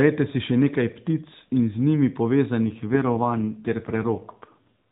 Poglejte si še nekaj ptic in z njimi povezanih verovanj ter prerokb.